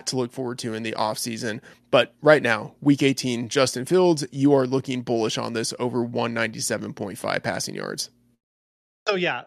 to look forward to in the offseason. But right now, week 18, Justin Fields, you are looking bullish on this over 197.5 passing yards. So yeah,